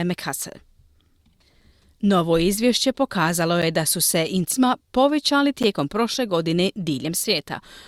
je Mekase. Novo izvješće pokazalo je da su se incima povećali tijekom prošle godine diljem svijeta,